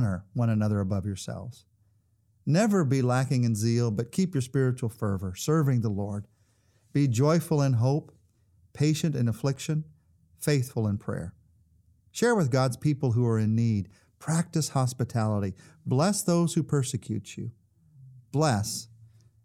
one another above yourselves. Never be lacking in zeal, but keep your spiritual fervor, serving the Lord. Be joyful in hope, patient in affliction, faithful in prayer. Share with God's people who are in need. Practice hospitality. Bless those who persecute you. Bless